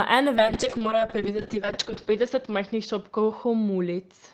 en venček morajo privezati več kot petdeset majhnih šopkov homulic.